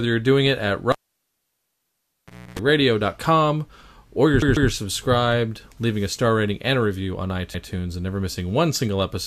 you're doing it at rockstrikes10.cnjradio.com or you're subscribed, leaving a star rating and a review on iTunes and never missing one single